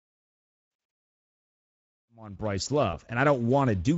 in Carolina and just put them on Bryce Love. And I don't want to do